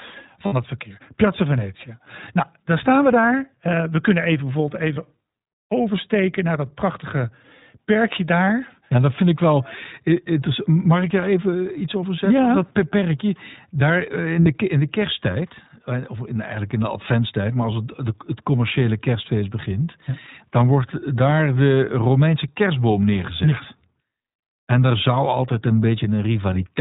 van het verkeer. Piazza Venezia. Nou, daar staan we daar. Eh, we kunnen even bijvoorbeeld even oversteken naar dat prachtige perkje daar. Ja, dat vind ik wel. Mag ik daar even iets over zeggen? Ja. Dat perkje. Daar in de, in de kersttijd of in, eigenlijk in de adventstijd, maar als het, de, het commerciële kerstfeest begint, dan wordt daar de Romeinse kerstboom neergezet. En er zou altijd een beetje een rivaliteit